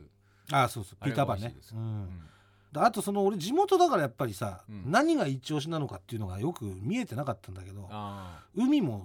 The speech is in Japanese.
あそうそうピーターパンね、あとその俺地元だからやっぱりさ、うん、何が一押しなのかっていうのがよく見えてなかったんだけど海も